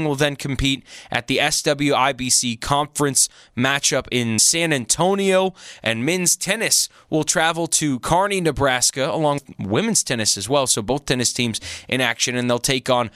will then compete at the SWIBC conference matchup in San Antonio, and men's tennis will travel to Kearney, Nebraska, along with women's tennis as well. So both tennis teams in action, and they'll take on